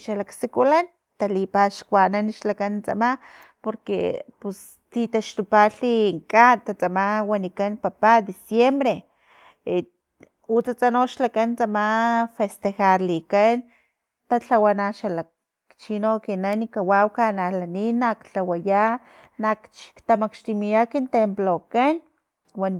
xalak sikulan lipaxkuan xlakan tsama porque pus titaxtupalhi i kat tsama wanikan papa diciembre e utsats xlakan tsama festejarlikan talhawa naxlakan xalak chino ekinan kawau kanalanin lhak lhawaya nak tamakxtimiya ktemplokan wan